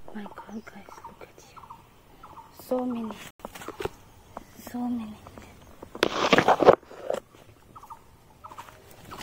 My god guys, look at you. So many. So many.